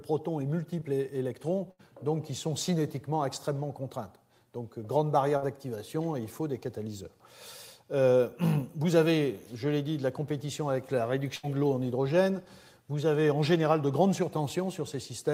protons et multiples électrons, donc qui sont cinétiquement extrêmement contraintes. Donc euh, grande barrière d'activation et il faut des catalyseurs. vous avez, je l'ai dit, de la compétition avec la réduction de l'eau en hydrogène. Vous avez en général de grandes surtensions sur ces systèmes.